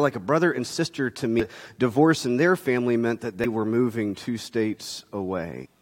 like a brother and sister to me. A divorce in their family meant that they were moving two states away.